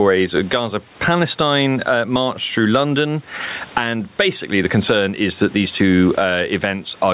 a Gaza Palestine uh, march through London. And basically, the concern is that these two uh, events are